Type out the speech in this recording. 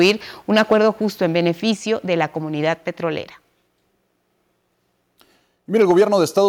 un acuerdo justo en beneficio de la comunidad petrolera. Mira, el gobierno de Estados